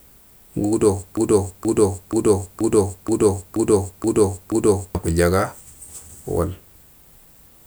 ngugudo akulyaga wal